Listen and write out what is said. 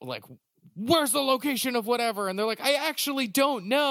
like where's the location of whatever? And they're like, I actually don't know.